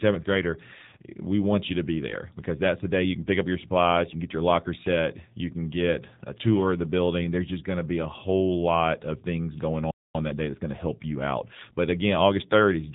seventh grader, we want you to be there because that's the day you can pick up your supplies, you can get your locker set, you can get a tour of the building. There's just going to be a whole lot of things going on that day that's going to help you out. But again, August 3rd is